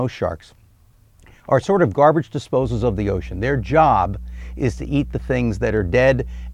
most sharks, are sort of garbage disposals of the ocean. Their job is to eat the things that are dead